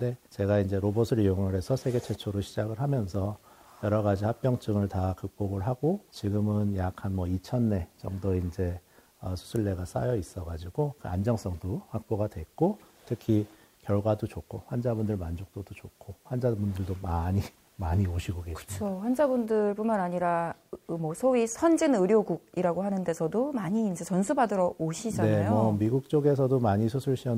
제가 이제 로봇을 이용을 해서 세계 최초로 시작을 하면서 여러 가지 합병증을 다 극복을 하고 지금은 약 한 뭐2천내 정도 이제 어, 수술례가 쌓여 있어가지고 그 안정성도 확보가 됐고 특히 결과도 좋고 환자분들 만족도도 좋고 환자분들도 많이 많이 오시고 계십니다. 그렇죠. 환자분들뿐만 아니라 뭐 소위 선진 의료국이라고 하는 데서도 많이 이제 전수 받으러 오시잖아요. 네, 뭐 미국 쪽에서도 많이 수술 시연도